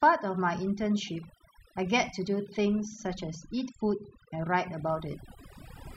part of my internship I get to do things such as eat food and write about it